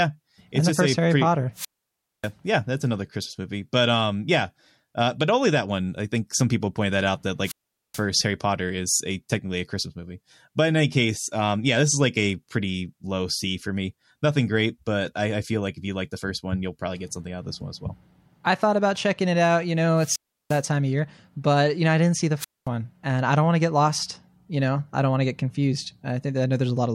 yeah, it's and the just first Harry pretty, Potter. yeah, that's another Christmas movie. But um, yeah, uh, but only that one. I think some people point that out that first Harry Potter is a technically a Christmas movie. But in any case, um, yeah, this is like a pretty low C for me. Nothing great, but I, I feel like if you like the first one, you'll probably get something out of this one as well. I thought about checking it out. You know, time of year, but you know, I didn't see the one, and I don't want to get lost. You know, I don't want to get confused. I think that I know there's a lot